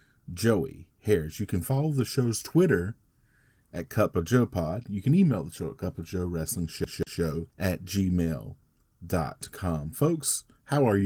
Joey Harris. You can follow the show's Twitter at Cup of Joe Pod. You can email the show at Cup of Joe Wrestling Show at gmail.com. Folks, how are you